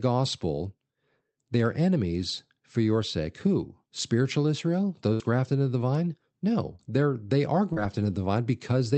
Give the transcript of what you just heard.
gospel, they are enemies for your sake. Who? Spiritual Israel? Those grafted into the vine? No, they're they are grafted into the vine because they